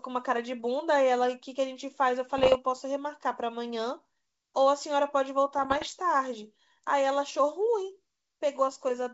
com uma cara de bunda, aí ela, o que que a gente faz? Eu falei, eu posso remarcar pra amanhã, ou a senhora pode voltar mais tarde. Aí ela achou ruim. Pegou as coisas